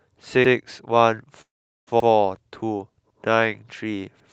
six one four two nine three